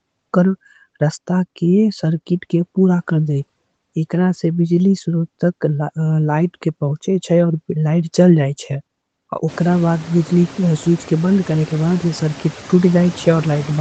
ओकर रास्ता के सर्किट के पूरा करे छे। स्विच के बंद करे के बाद लाइट